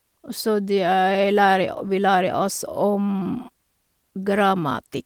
Og så de jeg lære å vi lære oss om grammatikk.